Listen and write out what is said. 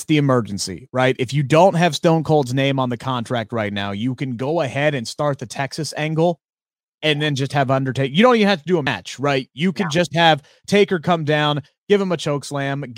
the emergency, right? If you don't have Stone Cold's name on the contract right now, you can go ahead and start the Texas angle and then just have Undertaker. You don't even have to do a match, right? You can yeah. just have Taker come down, give him a choke slam,